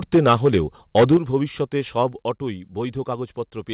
মুহুর্তে না হলেও, অদূর ভবিষ্যতে সব অটোই বৈধ কাগজপত্র